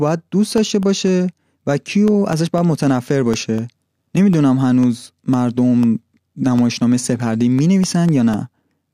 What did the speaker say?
باید دوست داشته باشه و کیو ازش باید متنفر باشه نمیدونم هنوز مردم نمایشنامه سه پرده می نویسن یا نه